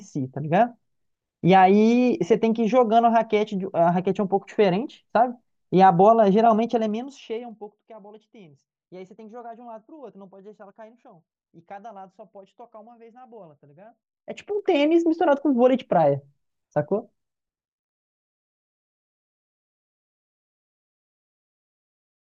si, tá ligado? E aí você tem que ir jogando a raquete, de- a raquete é um pouco diferente, sabe? E a bola geralmente ela é menos cheia um pouco do que a bola de tênis. E aí você tem que jogar de um lado para o outro, não pode deixar ela cair no chão. E cada lado só pode tocar uma vez na bola, tá ligado? É tipo um tênis misturado com vôlei de praia, sacou?